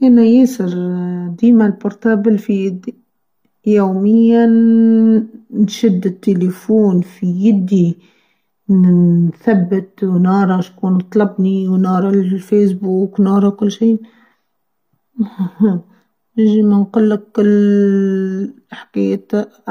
ديمه ياسر ديمه بورتابل في يدي يميااا نشد التليفون في يدي نثبت و نارش و نتلقني و نارى الفيس بوك نارى كل شئ هههه نجم ما نقل ااا حكايه